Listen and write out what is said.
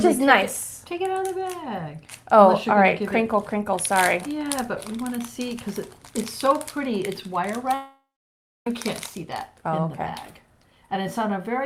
is nice. It, take it out of the bag. Oh, all right, crinkle, it, crinkle. Sorry. Yeah, but we want to see because it, it's so pretty. It's wire wrapped. you can't see that oh, in okay. the bag, and it's on a very